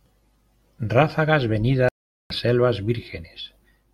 ráfagas venidas las selvas vírgenes,